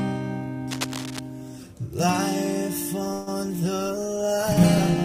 life on the